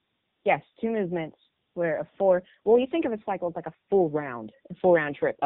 Yes, two movements where a four. Well, you think of a cycle as like a full round, a full round trip